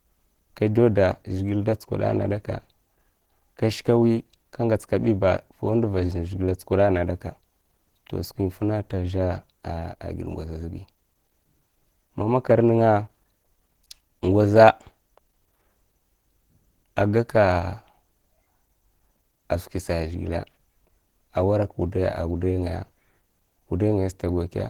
ka dawda zhigilè da tsukoda ana gadè'ka shke nwi ka ngots ka bi ba nfwu nduva azin zhigile atskoda ana gada ka, nto skwi nfuna nta zhe agide ngoza azbay, ma makar nenga ngoza aga ka skwisa a zhigile a nwarak nwudai ngaya, nwudai ngay'sa nta gau ke?